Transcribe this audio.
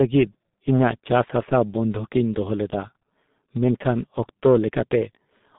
ᱞᱟᱹᱜᱤᱫ ᱤᱧᱟᱜ ᱪᱟᱥᱦᱟᱥᱟ ᱵᱟᱱᱫᱷᱚᱠᱤᱧ ᱫᱚᱦᱚᱞᱮᱫᱟ ᱢᱮᱱᱠᱷᱟᱱ ᱚᱠᱛᱚ ᱞᱞᱮᱠᱟᱛᱮ